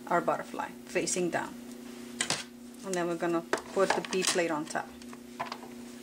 our butterfly facing down and then we're gonna put the B plate on top